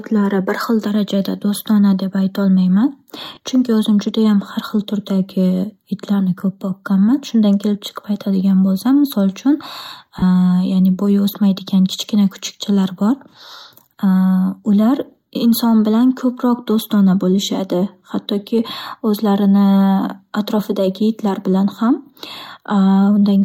zotlari bir xil darajada do'stona deb aytolmayman. Chunki o'zim judayam xar xil turdagi itlarni ko'p boqqanman. Shundan kelib chiqib aytadigan bo'lsam, misol uchun ya'ni bo'yi o'smaydigan kichkina kuchukchalar bor ular inson bilan ko'proq do'stona bo'lishadi. Hattoki o'zlarini atrofidagi itlar bilan ham undan